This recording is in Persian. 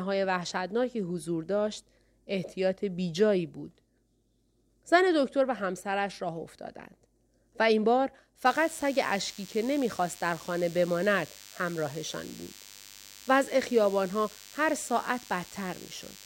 های وحشتناکی حضور داشت احتیاط بیجایی بود زن دکتر و همسرش راه افتادند و این بار فقط سگ اشکی که نمیخواست در خانه بماند همراهشان بود. وضع ها هر ساعت بدتر میشد.